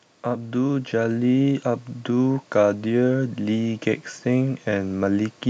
Abdul Jalil Abdul Kadir Lee Gek Seng and Maliki